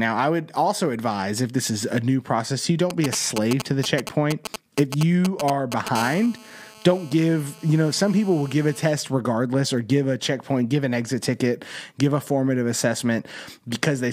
Now, I would also advise if this is a new process, you don't be a slave to the checkpoint. If you are behind, don't give, you know, some people will give a test regardless or give a checkpoint, give an exit ticket, give a formative assessment because they